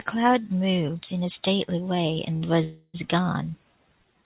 cloud moved in a stately way and was gone.